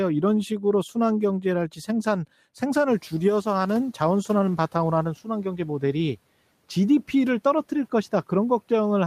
이런 식으로 순환 경제랄지 생산 생산을 줄여서 하는 자원 순환 을 바탕으로 하는 순환 경제 모델이 GDP를 떨어뜨릴 것이다. 그런 걱정을